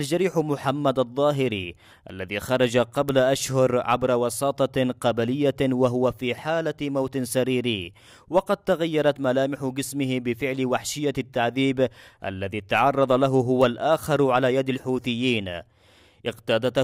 الجريح محمد الظاهري الذي خرج قبل أشهر عبر وساطة قبلية وهو في حالة موت سريري وقد تغيرت ملامح جسمه بفعل وحشية التعذيب الذي تعرض له هو الآخر على يد الحوثيين اقتادتهما